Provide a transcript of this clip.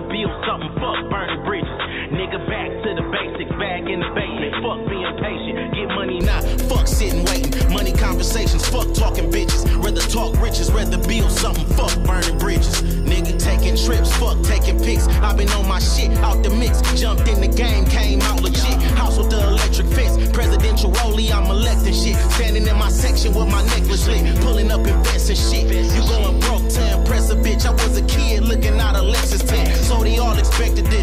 build something, fuck burning bridges. Nigga, back to the basics, back in the basement. Fuck being patient, get money now, fuck sitting waiting. Money conversations, fuck talking bitches. Rather talk riches, rather build something, i I've been on my shit, out the mix. Jumped in the game, came out legit. House with the electric fist, presidential rollie, I'm electing shit. Standing in my section with my necklace lit, pulling up invest and shit. You going broke to impress a bitch. I was a kid looking out a Lexus 10, so they all expected this.